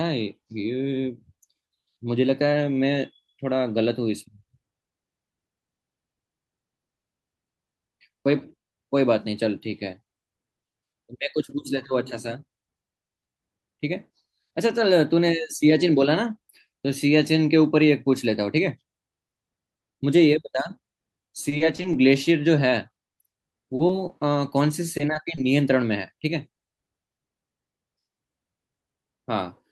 है ये मुझे लगा है मैं थोड़ा गलत हूँ इसमें कोई कोई बात नहीं चल ठीक है मैं कुछ पूछ लेता हूँ अच्छा सा ठीक है अच्छा चल तूने सियाचिन बोला ना तो सियाचिन के ऊपर ही एक पूछ लेता हूँ ठीक है मुझे ये बता सियाचिन ग्लेशियर जो है वो अ, कौन सी सेना के नियंत्रण में है ठीक है हाँ